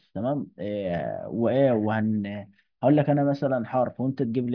تمام إيه وايه وهن هقول لك انا مثلا حرف وانت تجيب لي